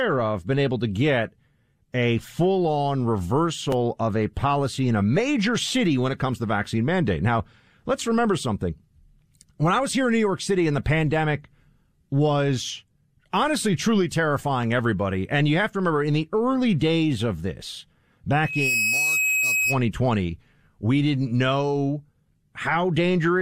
of, been able to get a full on reversal of a policy in a major city when it comes to the vaccine mandate. Now, let's remember something. When I was here in New York City and the pandemic was honestly truly terrifying everybody, and you have to remember in the early days of this, back in March of 2020, we didn't know how dangerous